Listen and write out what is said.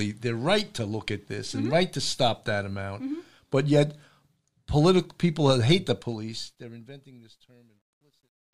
they're right to look at this and mm-hmm. right to stop that amount, mm-hmm. but yet political people hate the police. They're inventing this term implicit